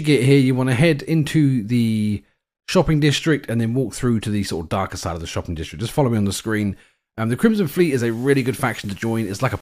get here, you want to head into the shopping district and then walk through to the sort of darker side of the shopping district. Just follow me on the screen um, the Crimson Fleet is a really good faction to join. It's like a